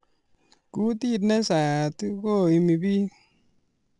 Kutit nee saat koimi piich